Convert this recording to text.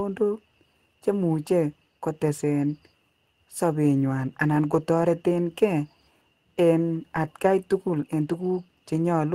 chemuche kotesen sobenywaan anan kotoreten gee en atkai tugul en tuguk chenyolu